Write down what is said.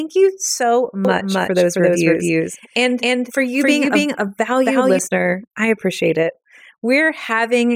Thank you so much for those reviews and for you being a valued listener. I appreciate it. We're having